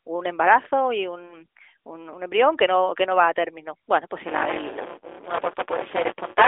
un embarazo y un, un- un embrión que no, que no va a término. Bueno, pues el a- el- un, un aborto puede ser espontáneo,